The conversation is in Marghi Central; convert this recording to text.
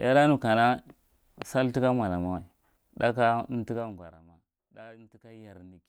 a danukana sal taka mola wai thá ka umdi tika gorama thá umdi tika yarne